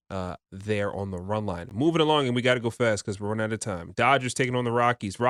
uh, there on the run line. Moving along, and we got to go fast because we're running out of time. Dodgers taking on the Rockies.